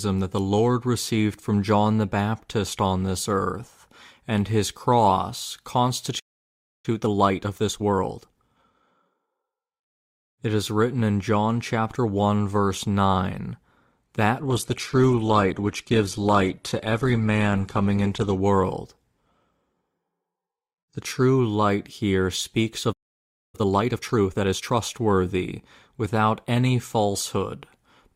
that the Lord received from John the Baptist on this earth and his cross constitute the light of this world. It is written in John chapter 1 verse 9, that was the true light which gives light to every man coming into the world. The true light here speaks of the light of truth that is trustworthy, without any falsehood,